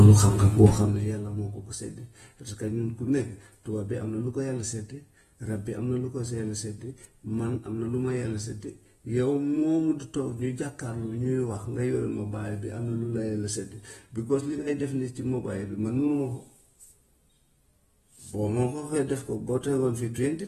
xam-xam boo xam ne yàlla moo ko ko sédde, parce que ñun ku ne tubaab bi am na lu ko yàlla séddee, rab bi am na lu ko si yàlla séddee, man am na lu ma yàlla séddee, yow moomu di toog ñu jàkkaarloo ñuy wax nga yore mobile bi am na lu la yàlla séddee, because li ngay def nii si mobile bi man munuma ko, boo ma ko waxee def ko boo toogoon fii twenty